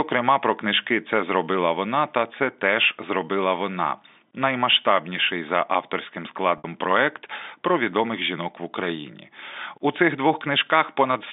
зокрема про книжки Це зробила вона та це теж зробила вона наймасштабніший за авторським складом проект про відомих жінок в Україні. У цих двох книжках понад